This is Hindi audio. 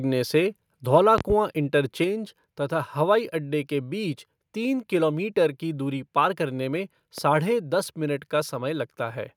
लगने से धौलाकुंआ इंटरचेंज तथा हवाईअड्डे के बीच तीन किलोमीटर की दूरी पार करने में साढ़े दस मिनट का समय लगता है।